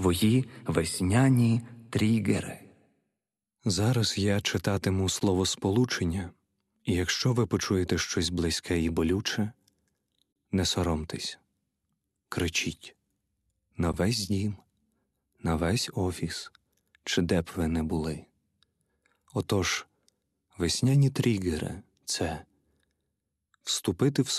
свої весняні тригери. Зараз я читатиму слово сполучення, і якщо ви почуєте щось близьке і болюче, не соромтесь, кричіть на весь дім, на весь офіс, чи де б ви не були. Отож, весняні тригери це вступити в